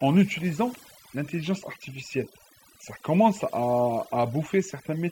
en utilisant l'intelligence artificielle. Ça commence à, à bouffer certains